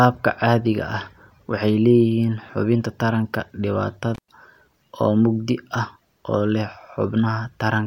qaabka caadiga ah waxay leeyihiin xubinta taranka dibadda oo mugdi ah oo leh xubnaha taranka